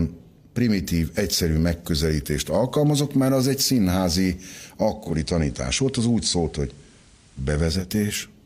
primitív, egyszerű megközelítést alkalmazok, mert az egy színházi akkori tanítás volt, az úgy szólt, hogy bevezetés,